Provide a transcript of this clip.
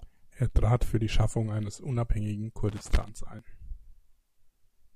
Er trat für die Schaffung eines unabhängigen Kurdistans ein.